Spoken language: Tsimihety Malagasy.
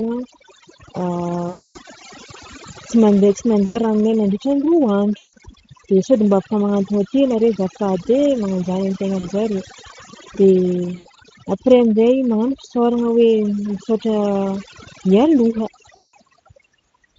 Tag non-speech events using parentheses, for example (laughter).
(hesitation) tsy mandeha tsy nandeha ranonay nandritran'ny roa andro de sao de mba afaka manantogno aty nare azafady ai? Magnano an-jany an-tegna amin-jare de après amin-jay magnano fisaoragna hoe misaotra mialoha.